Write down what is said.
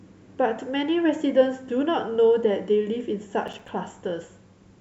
but many residents do not know that they live in such clusters